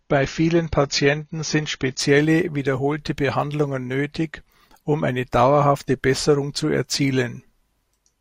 Bei vielen Patienten sind spezielle wiederholte Behandlungen nötig, um eine dauerhafte Besserung zu erzielen.